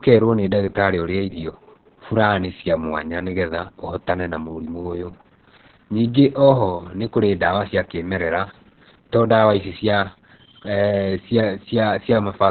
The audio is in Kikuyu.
Ũkeerwo nĩ ndagĩtarĩ ũrĩe irio fulani cia mwanya nĩgetha ũhotane na mũrimũ ũyũ. Nyingĩ o ho, nĩ kũrĩ ndawa cia kĩĩmerera, to ndawa ici cia ma